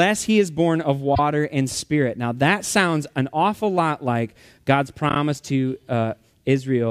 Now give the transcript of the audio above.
he is born of water and spirit. Now, that sounds an awful lot like God's promise to uh, Israel